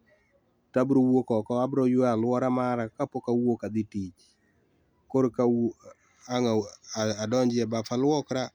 to abiro wuok oko, abiro yweyo aluora mara kapok awuok adhi tich, korka ang’ adonj e baf aluokra